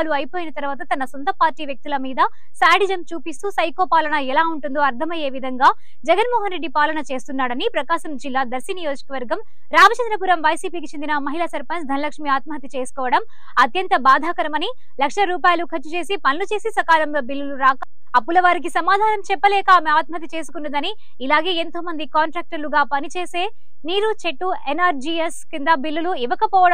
అయిపోయిన తర్వాత తన సొంత పార్టీ వ్యక్తుల మీద శాడిజం చూపిస్తూ సైకో పాలన ఎలా ఉంటుందో అర్థమయ్యే విధంగా జగన్మోహన్ రెడ్డి పాలన చేస్తున్నాడని ప్రకాశం జిల్లా దర్శి నియోజకవర్గం రామచంద్రపురం వైసీపీకి చెందిన మహిళా సర్పంచ్ ధనలక్ష్మి ఆత్మహత్య చేసుకోవడం అత్యంత బాధాకరమని లక్ష రూపాయలు ఖర్చు చేసి పనులు చేసి సకాలంలో బిల్లులు రాక అప్పుల వారికి సమాధానం చెప్పలేక ఆమె ఆత్మహత్య చేసుకున్నదని ఇలాగే ఎంతో మంది కాంట్రాక్టర్లుగా పనిచేసే నీరు చెట్టు ఎన్ఆర్జీఎస్ కింద బిల్లులు ఇవ్వకపోవడంతో